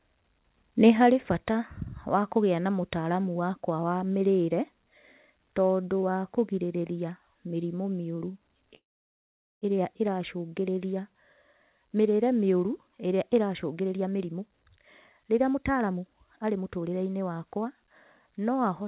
Nĩharĩ bata wa kũgĩa na mũtaaramu wakwa wa mĩrĩĩre tondũ wa kũgirĩrĩria mĩrimũ mĩũru ĩrĩa ĩracũngĩrĩria, mĩrĩre mĩũru ĩrĩa ĩracũngĩrĩria mĩrimũ. Rĩrĩa mũtaaramu arĩ mũtũrĩre-inĩ wakwa, no